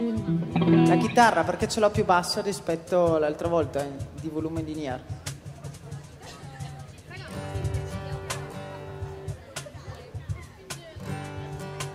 La chitarra perché ce l'ho più bassa rispetto all'altra volta di volume lineare.